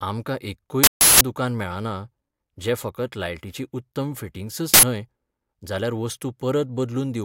आमकां एक्कूय अशें दुकान मेळना जें फकत लायटीचीं उत्तम फिटिंग्सच न्हय जाल्यार वस्तू परत बदलून